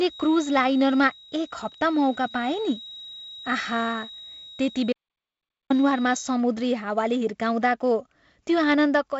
Cruise लाइनरमा एक हप्ता मौका पाएँ नि। आहा! त्यतिबेला अनुहारमा समुद्री हावाले हिर्काउँदाको त्यो आनन्द